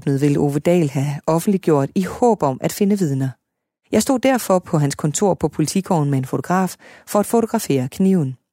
ville Ove Dahl have offentliggjort i håb om at finde vidner. Jeg stod derfor på hans kontor på politikåren med en fotograf for at fotografere kniven.